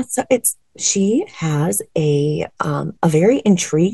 so, it's she has a um a very intriguing